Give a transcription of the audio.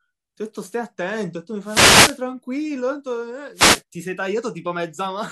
ti ho detto stai attento, e tu mi fai, no, vabbè, tranquillo, tanto, eh". Cioè, ti sei tagliato tipo mezza mano.